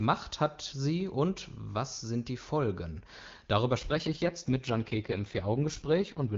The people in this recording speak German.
Macht hat sie und was sind die Folgen? Darüber spreche ich jetzt mit Jan Keke im Vier-Augen-Gespräch und